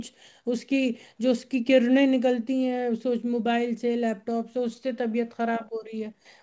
कुछ उसकी जो उसकी किरणें निकलती हैं उस उस मोबाइल से लैपटॉप से उससे तबीयत खराब हो रही है